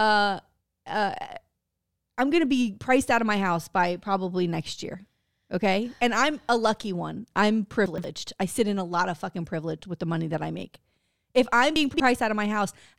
uh, uh, I'm gonna be priced out of my house by probably next year. Okay. And I'm a lucky one. I'm privileged. I sit in a lot of fucking privilege with the money that I make. If I'm being priced out of my house,